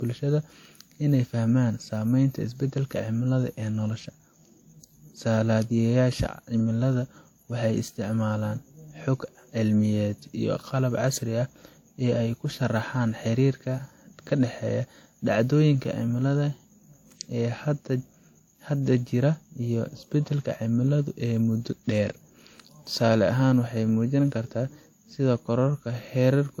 bulshada inay fahmaan saameynta isbeddelka cimilada ee noloshooda. Saadaaliyeyaasha cimilada waxay isticmaalaan xog cilmiyeed iyo qalab casri ah si ay u sharxaan xiriirka ka dhexeeya dhacdooyinka cimilada ee hadda jira iyo isbeddelka cimilada ee muddo dheer. Tusaale ahaan, waxay muujin karaan sida kororka heerkulka